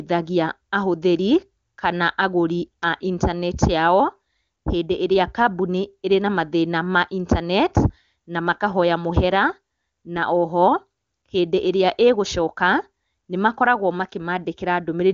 mamenyithagia ahũthĩri kana agũri a internet yao hĩndĩ ĩrĩa kambuni ĩ na mathĩna ma internet na makahoya mũhera na o ho hĩndĩ ĩria ĩgũcoka, nĩ makoragwo makĩmandĩkĩra ndũmĩrĩri